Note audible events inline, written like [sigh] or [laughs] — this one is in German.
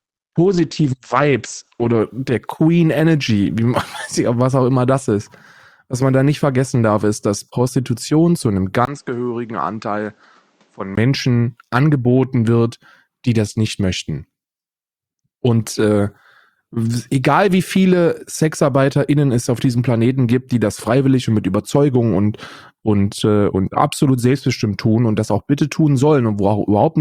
positiven Vibes oder der Queen Energy, wie man, [laughs] weiß ich, was auch immer das ist, was man da nicht vergessen darf, ist, dass Prostitution zu einem ganz gehörigen Anteil von Menschen angeboten wird, die das nicht möchten. Und äh, egal wie viele SexarbeiterInnen es auf diesem Planeten gibt, die das freiwillig und mit Überzeugung und, und, äh, und absolut selbstbestimmt tun und das auch bitte tun sollen und wo auch überhaupt